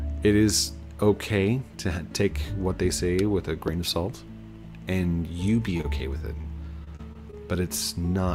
it is okay to take what they say with a grain of salt, and you be okay with it. But it's not